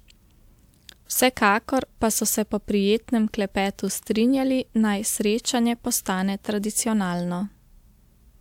Vsekakor pa so se po prijetnem klepetu strinjali, naj srečanje postane tradicionalno.